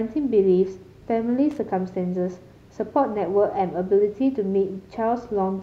parenting beliefs family circumstances support network and ability to meet child's long